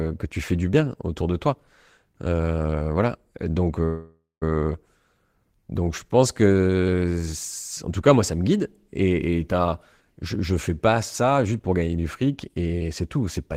que, tu fais du bien autour de toi, euh, voilà. Donc donc je pense que, en tout cas, moi, ça me guide et, je, je, fais pas ça juste pour gagner du fric et c'est tout. C'est pas